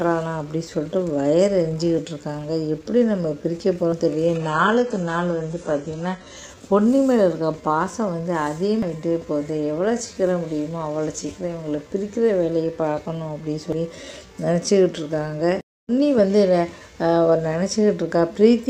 பண்ணுறானா அப்படின்னு சொல்லிட்டு வயர் எரிஞ்சிக்கிட்டு இருக்காங்க எப்படி நம்ம பிரிக்க போகிறோம்னு தெரியும் நாளுக்கு நாள் வந்து பார்த்திங்கன்னா பொன்னி மேலே இருக்க பாசம் வந்து அதிகமாகிட்டே போகுது எவ்வளோ சீக்கிரம் முடியுமோ அவ்வளோ சீக்கிரம் இவங்களை பிரிக்கிற வேலையை பார்க்கணும் அப்படின்னு சொல்லி நினச்சிக்கிட்டு இருக்காங்க பொன்னி வந்து நினச்சிக்கிட்டு இருக்கா பிரீத்தி